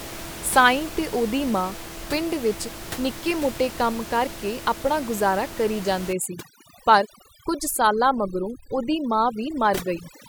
ਸਾਈਂ ਤੇ ਉਹਦੀ ਮਾਂ ਪਿੰਡ ਵਿੱਚ ਨਿੱਕੇ ਮੋਟੇ ਕੰਮ ਕਰਕੇ ਆਪਣਾ ਗੁਜ਼ਾਰਾ ਕਰੀ ਜਾਂਦੇ ਸੀ, ਪਰ ਕੁੱਝ ਸਾਲਾਂ ਮਗਰੋਂ ਉਹਦੀ ਮਾਂ ਵੀ ਮਰ ਗਈ.